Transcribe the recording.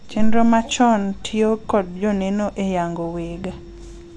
chenro machon tiyo kod joneno e yango weg